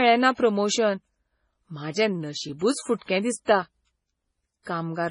मेळ्ळेंना प्रमोशन. म्हाजें नशीबूच फुटकें दिसता. कामगार